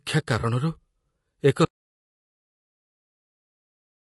କାରଣରୁ, ଏକ